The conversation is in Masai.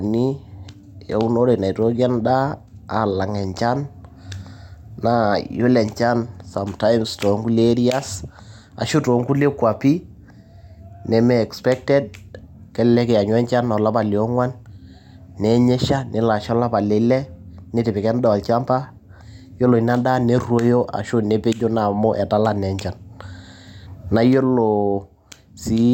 eunore naitooki endaa alang' enchan, naa yiolo enchan sometimes tonkulie areas ,ashu tonkulie kwapi, neme expected ,kelelek ianyu enchan olapa le ong'uan, neeny esha, nelo asha olapa le eile, nittipika endaa olchamba. Yiolo inadaa, nerruoyo ashu nepejo amu etala naa enchan. Na yiolo si